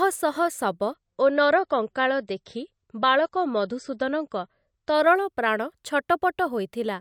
ଶହଶହ ଶବ ଓ ନରକଙ୍କାଳ ଦେଖି ବାଳକ ମଧୁସୂଦନଙ୍କ ତରଳପ୍ରାଣ ଛଟପଟ ହୋଇଥିଲା ।